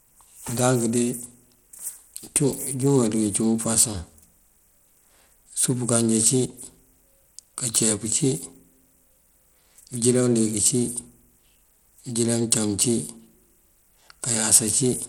Ndank de ijúŋar aruka cum ngëfasoŋ: súup kanja cí, kanceep cí, ujëlan uliyëk cí, ujëlan mëncam cí, kayása cí,